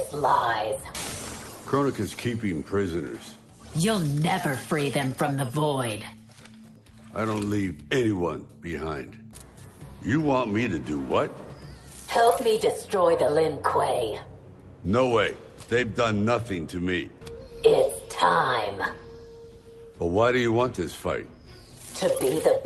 lies. Kronika is keeping prisoners. You'll never free them from the void. I don't leave anyone behind. You want me to do what? Help me destroy the Lin Kuei. No way. They've done nothing to me. It's time. But why do you want this fight? To be the